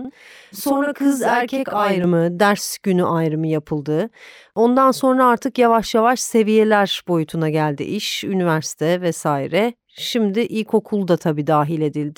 Sonra kız erkek ayrımı, ders günü ayrımı yapıldı. Ondan sonra artık yavaş yavaş seviyeler boyutuna geldi iş, üniversite vesaire. Şimdi ilkokul da tabii dahil edildi.